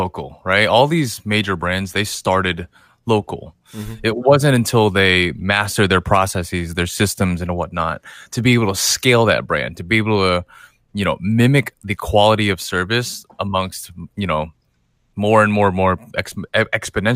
local, right? All these major brands, they started local. Mm-hmm. It wasn't until they mastered their processes, their systems, and whatnot to be able to scale that brand, to be able to, you know, mimic the quality of service amongst, you know, more and more and more ex- exponentially